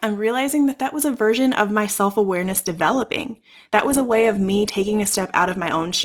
I'm realizing that that was a version of my self awareness developing. That was a way of me taking a step out of my own